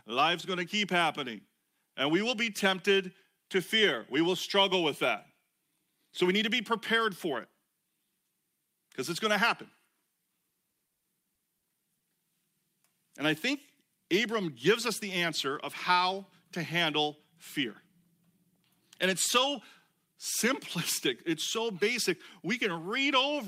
Life's going to keep happening. And we will be tempted to fear. We will struggle with that. So we need to be prepared for it because it's going to happen. And I think Abram gives us the answer of how to handle fear. And it's so simplistic, it's so basic, we can read over